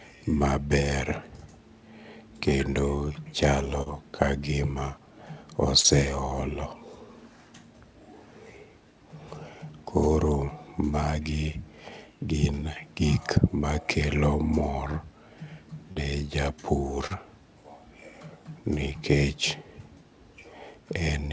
maber kendo chalo ka gima oseolo, koro magi e gik makelo mor nikech en